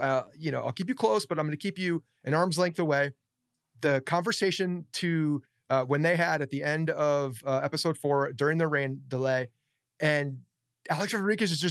uh, you know, I'll keep you close, but I'm going to keep you an arm's length away. The conversation to uh, when they had at the end of uh, episode four during the rain delay, and Alex Rodriguez is just